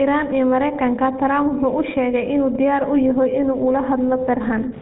Iran iyo Maraykanka: Trump waxa uu sheegay in uu diyaar u yahay in uu la hadlo Tehran